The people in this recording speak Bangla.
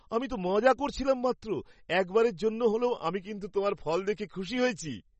আমি তো মজা করছিলাম মাত্র। একবারের জন্য হলেও আমি কিন্তু তোমার ফল দেখে খুশি হয়েছি।